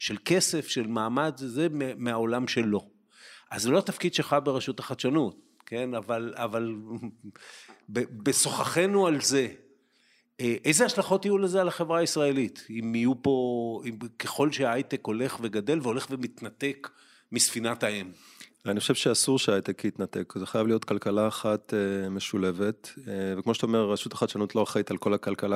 של כסף, של מעמד, זה מהעולם שלו. אז זה לא התפקיד שלך ברשות החדשנות. כן? אבל, אבל בשוחחנו על זה, אה, איזה השלכות יהיו לזה על החברה הישראלית? אם יהיו פה, אם, ככל שההייטק הולך וגדל והולך ומתנתק מספינת האם. אני חושב שאסור שההייטק יתנתק, זה חייב להיות כלכלה אחת אה, משולבת, אה, וכמו שאתה אומר, רשות החדשנות לא אחראית על כל הכלכלה